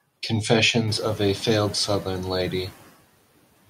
"Confessions of a Failed Southern Lady".